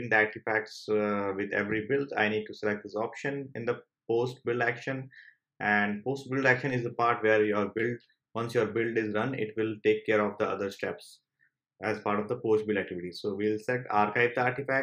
the artifacts uh, with every build I need to select this option in the post build action and post build action is the part where your build once your build is done it will take care of the other steps as part of the post build activity so we'll set archive the artifacts